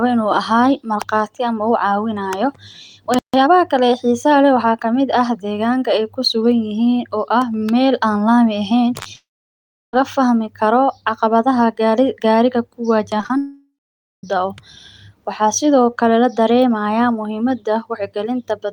marqaati, ama uu cawinaayo, deeganka aay kusugan yihiin, laga fahmi karo caqabada gaariga,